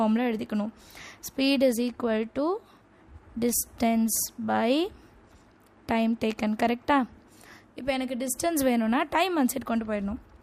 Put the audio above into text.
formula எழுதிக்கணும் speed is equal to distance by time taken கரெக்டாக இப்போ எனக்கு டிஸ்டன்ஸ் வேணும்னா டைம் அந்த சைட் கொண்டு போயிடணும்